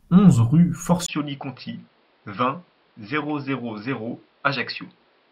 onze rue Forcioli-Conti, vingt, zéro zéro zéro, Ajaccio